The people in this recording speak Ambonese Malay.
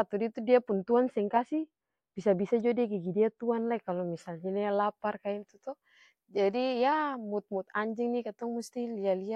atau dia itu dia pung tuang seng kasi bisa-bisa jua dia gigi dia tuang lai kalau misalnya dia lapar ka itu to jadi yah mut-mut anjing nih katong musti lia-lia